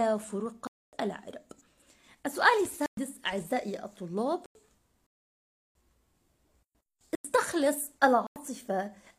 فرقة العرب السؤال السادس أعزائي الطلاب استخلص العاطفة